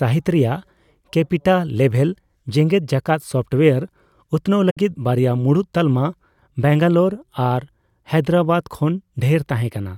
ᱥᱟᱹᱦᱤᱛ ᱨᱮᱭᱟᱜ ᱠᱮᱯᱤᱴᱟ ᱞᱮᱵᱷᱮᱞ ᱡᱮᱜᱮᱫ ᱡᱟᱠᱟᱛ ᱥᱚᱯᱴᱳᱣᱟᱨ ᱩᱛᱱᱟᱹᱣ ᱞᱟᱹᱜᱤᱫ ᱵᱟᱨᱭᱟ ᱢᱩᱲᱩᱫ ᱛᱟᱞᱢᱟ ᱵᱮᱝᱜᱟᱞᱚᱨ ᱟᱨ ᱦᱟᱭᱫᱨᱟᱵᱟᱫ ᱠᱷᱚᱱ ᱰᱷᱮᱨ ᱛᱟᱦᱮᱸ ᱠᱟᱱᱟ ᱾